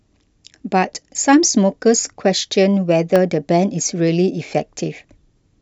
but some smokers question whether the ban is really effective